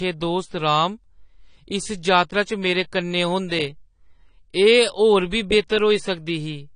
दोस्त, राम, इस यात्रा च मेरे कन्नै होंदे। एह् होर बी बेह्‌तर होई सकदा ही।